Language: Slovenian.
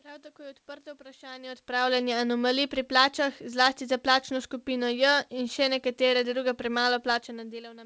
Prav tako je odprto vprašanje odpravljanja anomalij pri plačah, zlasti za plačno skupino J in še nekatera druga premalo plačana delovna